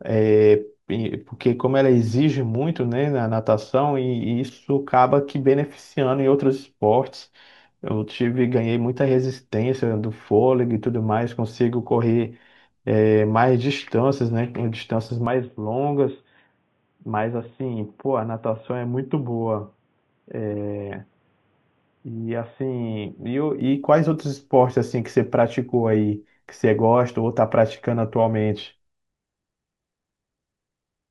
É, e- porque como ela exige muito, né, na natação, e, e isso acaba que beneficiando em outros esportes. Eu tive, ganhei muita resistência do fôlego e tudo mais, consigo correr é, mais distâncias, né, com distâncias mais longas. Mas assim, pô, a natação é muito boa. E assim, e, o- e quais outros esportes assim que você praticou aí, que você gosta ou está praticando atualmente?